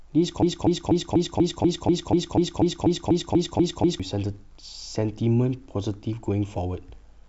this combined with centre sentiment positive going forward